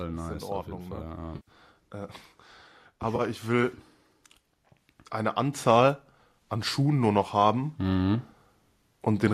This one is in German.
halt nice. Das ist in Ordnung, ne? Fall, äh, aber ich will eine Anzahl an Schuhen nur noch haben mhm. und den